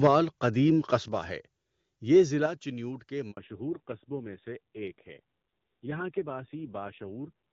قدیم قصبہ ہے۔ یہ ضلع چنیوٹ کے مشہور قصبوں میں سے ایک ہے۔ یہاں کے باسی باشعوُر